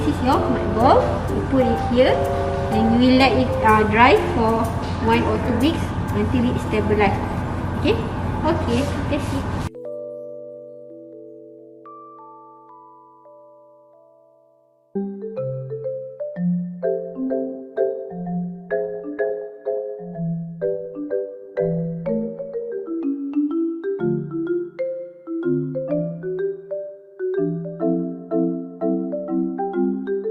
dry for one or two weeks until it stabilize. Okay? Okay. Terima kasih.